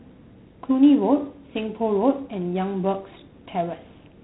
Cluny Road Seng Poh Road and Youngberg's Terrace